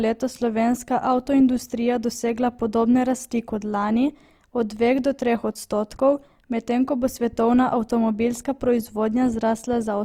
letos slovenska avtoindustrija dosegla podobne rasti kot lani, od dveh do treh odstotkov, medtem ko bo svetovna avtomobilska proizvodnja zrasla za